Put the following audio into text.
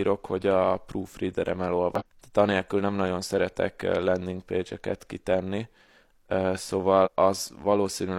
hogy a proofreaderem elolvassa. Tehát anélkül nem nagyon szeretek landing page-eket kitenni, szóval az valószínűleg